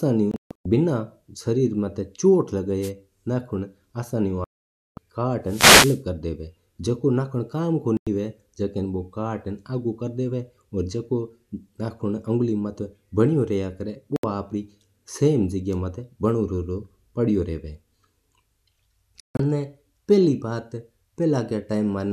बिना कोई सरीर माता चोट लगार नकुन्न कट देवा है और ना खून आवा ना कोई बात। इन्नो नकुन्न भी शोर शोर